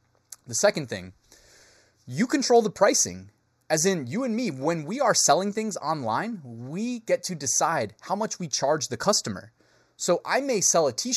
The second thing you control the pricing. As in, you and me, when we are selling things online, we get to decide how much we charge the customer. So I may sell a t